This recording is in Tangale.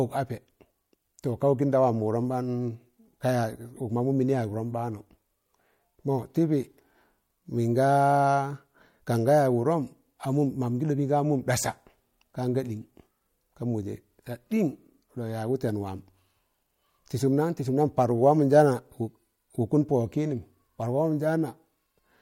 wọk apẹ, tọ ka wọkịnda wamọ wụdọm ɓaan ka yajị, ụk man mụm mịnị yaaz wụrọm ɓaanụ, mọ tiịbi mịn gaa kan ga yaaz wụrọm a mụm man gị ɗọpị ka mụm ɗasa kan ga ɗịn ka mụjẹ a ɗịn lọk yaaz wụtẹn wam. Tị sụm nan? tị sụm nam parụ wamọ njaana wọkụm pọ wọg kịịnịm, parụg wamọ njaana